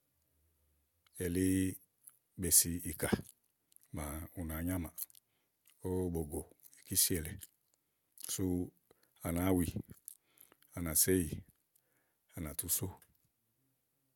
elí be siìkà màa ù nàáá nyamàà. ówò bògò ìkísì èle. sú à nàáa wì, à nà séyì, à nà tú só